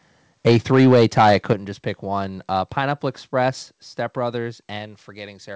a three way tie. I couldn't just pick one uh, Pineapple Express, Step Brothers, and Forgetting Sarah